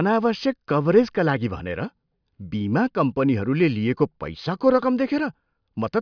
अनावश्यक कभरेजका लागि भनेर बिमा कम्पनीहरूले लिएको पैसाको रकम देखेर म त